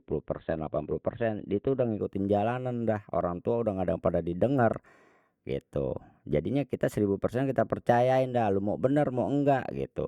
tujuhpuluh persen lapan puluh persen itu dah ngikutin jalanan dah orang tua udah enggak ada pada didengar gitu jadinya kita seribu persen kita percayain dah lu mau bener mau enggak gitu